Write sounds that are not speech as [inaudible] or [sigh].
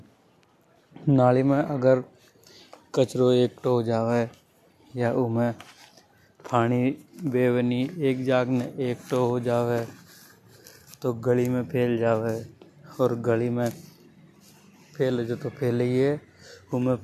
नाली में कचरों एक्टो हो जावे, या उमें पाणी एक्टो हो जावे बेवे नि। [noise] जिसे गली में पानी भरा जावे जिसे उमें